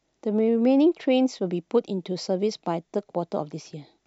the remaining trains will be put into service by third quarter of this year